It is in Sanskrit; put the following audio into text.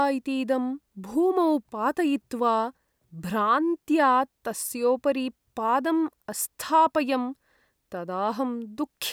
इतीदं भूमौ पातयित्वा भ्रान्त्या तस्योपरि पादम् अस्थापयं तदाहं